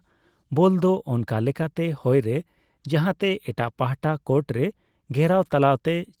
ᱵᱚᱞ ᱫᱚ ᱚᱱᱠᱟ ᱞᱮᱠᱟᱛᱮ ᱦᱚᱭ ᱨᱮ ᱡᱟᱦᱟᱸᱛᱮ ᱮᱴᱟᱜ ᱯᱟᱦᱴᱟ ᱠᱳᱴ ᱨᱮ ᱜᱷᱮᱨᱟᱣ ᱛᱟᱞᱟᱛᱮ